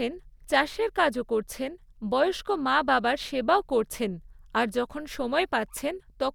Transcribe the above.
চাষের কাজও করছেন, বয়স্ক মা বাবার সেবাও করছেন আর যখন সময় পাচ্ছেন তখন